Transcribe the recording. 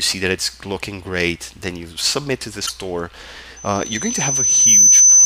see that it's looking great, then you submit to the store, uh, you're going to have a huge